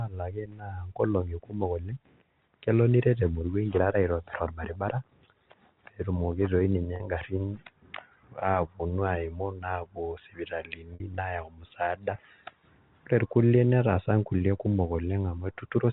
namaalaki naa nkolong'i kumok oleng', kelo niret emuruua ingirara aitobirr orbaribara pee etumoki toi ninye ngarrin aetu aaim naapuo sipitalini naayau musaada, ore irkulie netaasa nkulie kumok oleng' amu etuturo